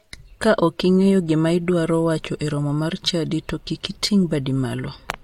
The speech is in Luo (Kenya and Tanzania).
Ka ok ing'eyo gima idwaro wacho e romo mar chadi to kik iting' badi malo.